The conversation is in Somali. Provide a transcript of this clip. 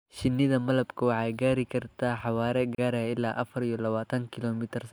Shinnida malabka waxay gaari kartaa xawaare gaaraya ilaa afar iyo labaatan kiilo mitir